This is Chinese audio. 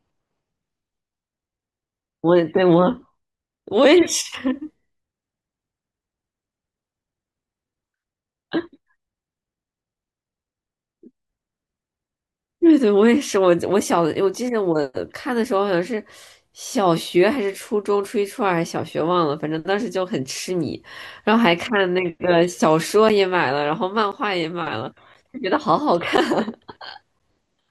我也对我我也是，对对，我也是。我我小我记得我看的时候好像是小学还是初中，初一初二还是小学忘了，反正当时就很痴迷，然后还看那个小说也买了，然后漫画也买了，就觉得好好看。